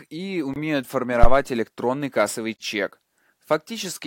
и умеют формировать электронный кассовый чек. Фактически